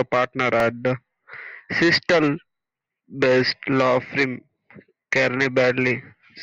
partner at the Seattle-based law firm, Carney Badley